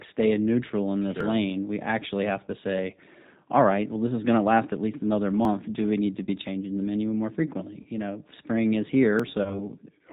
stay in neutral in this sure. lane. We actually have to say, all right, well, this is going to last at least another month. Do we need to be changing the menu more frequently? You know, spring is here, so